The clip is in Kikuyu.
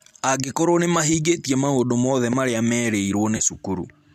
Angĩkorũo nĩ mahingĩtie maũndũ mothe marĩa merĩirũo nĩ cukuru.